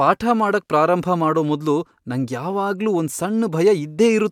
ಪಾಠ ಮಾಡಕ್ ಪ್ರಾರಂಭ ಮಾಡೋ ಮೊದ್ಲು ನಂಗ್ ಯಾವಾಗ್ಲೂ ಒಂದ್ ಸಣ್ ಭಯ ಇದ್ದೇ